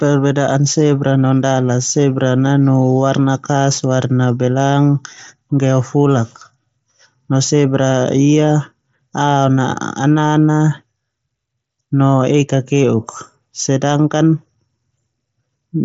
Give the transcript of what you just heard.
Perbedaan zebra no dala. Zebra nanu watna khas belang geo fulak no zebra ia aon anana no ein a kake'uk sedangkan